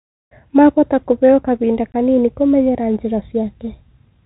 Mahota kũheo kahinda Kanini kũmenyera njĩra ciake